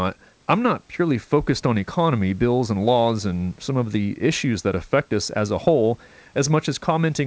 not, I'm not purely focused on economy, bills, and laws, and some of the issues that affect us as a whole, as much as commenting on